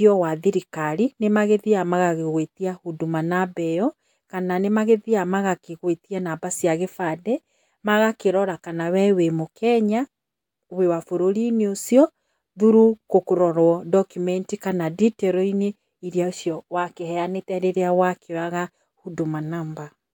wa thirikari, nĩmagĩthiaga magagwĩtia huduma namba ĩyo, kana nĩmagĩthiaga magagwĩtia namba cia gĩbandĩ magakĩrora kana we wĩ mũkenya, wĩ wa bũrũri -inĩ ũcio through kũrorwo document inĩ kana nditĩrũ-inĩ irĩa wakĩheanĩte rĩrĩa wokĩoyaga huduma namba.